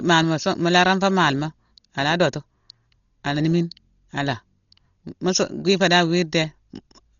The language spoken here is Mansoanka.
ngniti-male-ma-son, mu laaran fo malema, ala dootu, animmine, a laa. Musu gwifo dan wii dé,